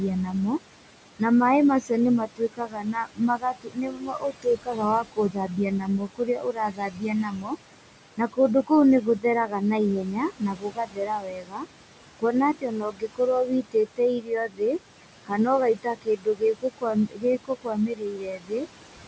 namo, na maĩ macio nĩmatuĩkaga na maga nĩmo ũtuĩkaga wa gũthambia namo kũrĩa ũrathambia namo, na kũndũ kuũ nĩgũtheraga na ihenya, na gũgathera wega, kuona atĩ ona ũngĩkorwo wĩitĩte irio thĩ, kana ũgaita kĩndũ gĩgũkwa gĩgũkwamĩrĩire thĩ,